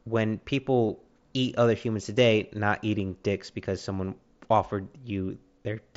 when people eat other humans today, not eating dicks because someone offered you their